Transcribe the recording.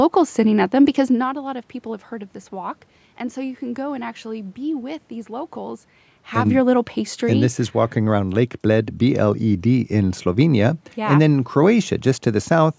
locals sitting at them because not a lot of people have heard of this walk. And so you can go and actually be with these locals have and, your little pastry. And this is walking around Lake Bled, B L E D, in Slovenia. Yeah. And then Croatia, just to the south,